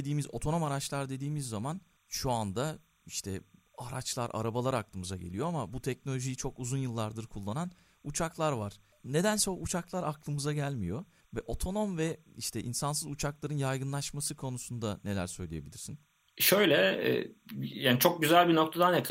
dediğimiz, otonom araçlar dediğimiz zaman şu anda işte araçlar, arabalar aklımıza geliyor ama bu teknolojiyi çok uzun yıllardır kullanan uçaklar var. Nedense o uçaklar aklımıza gelmiyor ve otonom ve işte insansız uçakların yaygınlaşması konusunda neler söyleyebilirsin? Şöyle e, yani çok güzel bir noktadan